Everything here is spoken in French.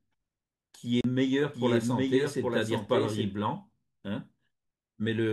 qui meilleur pour la santé, c'est-à-dire pas le riz blanc. hein mais